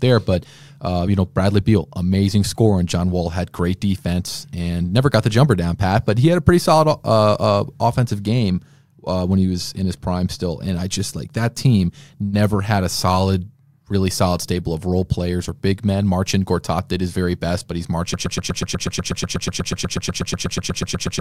there, but uh, you know Bradley Beal, amazing scorer, and John Wall had great defense and never got the jumper down pat, but he had a pretty solid uh, uh, offensive game uh, when he was in his prime still. And I just like that team never had a solid, really solid stable of role players or big men. Marcin Gortat did his very best, but he's Marcin